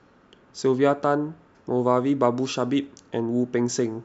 Sylvia Tan Moulavi Babu Sahib and Wu Peng Seng